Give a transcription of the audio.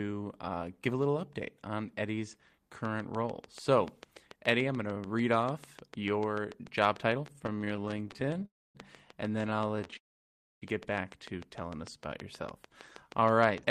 to uh, give a little update on Eddie's current role. So, Eddie, I'm going to read off your job title from your LinkedIn and then I'll let you get back to telling us about yourself. All right. Eddie is now the principal,